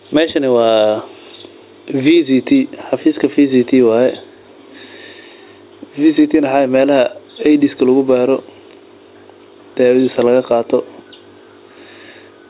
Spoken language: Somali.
Meeshan waa meesha xafiiska aids lagu baaro dawadiisa laga qaato